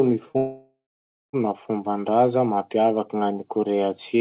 gny fomba na fomban-draza mampiavaky gn'any Kore Atsimo